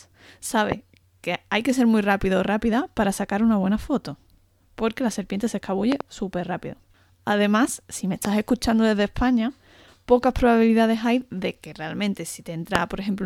sabe que hay que ser muy rápido o rápida para sacar una buena foto, porque la serpiente se escabulle súper rápido. Además, si me estás escuchando desde España, pocas probabilidades hay de que realmente si te entra, por ejemplo,